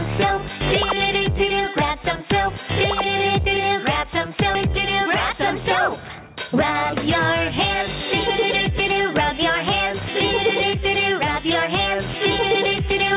Rub your hands, do do do do Rub your hands, do do do do Rub your hands, do do do do